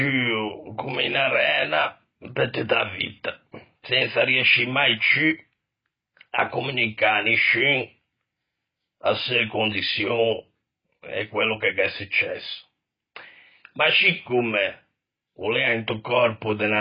visciuo comme unna ræna pe tutta a vitta, sensa riescî mai ciù à communicâ à nisciun a seu condiçion e quello che gh'é successo, ma scicomme o l'ea into còrpo de unna